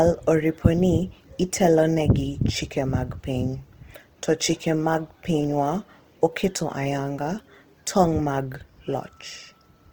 oripo ni itelo ne gi chike mag piny, to chike mag pinywa oketo ayanga tong' mag loch